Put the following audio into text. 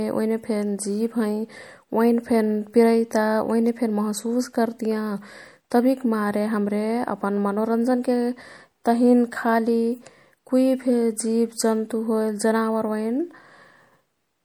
ओईने फे जीव हैं, ओईन् फेन पिरैता, ओईने फेन महशुस कर्तियाँ। ताभिकमारे हमरे अपन मनोरंजनके तहिन खाली कुईफे जीव जन्तु होइल जनावर ओईन्